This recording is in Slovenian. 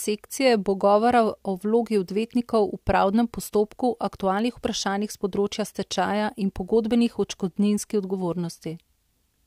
sekcije bo govora o vlogi odvetnikov v pravdnem postopku, aktualnih vprašanjih s področja stečaja in pogodbeni odškodninski odgovornosti.